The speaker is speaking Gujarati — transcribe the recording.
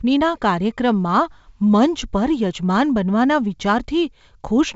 કંપનીના કાર્યક્રમમાં મંચ પર યજમાન બનવાના વિચારથી ખુશ